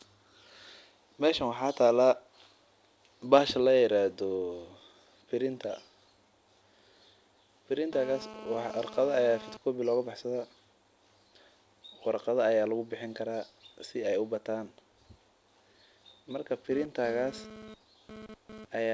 Meeshan waxaa taala bahasha warqadaha a Lagu bixiyo si aay ubatan marka bahshadas ayaa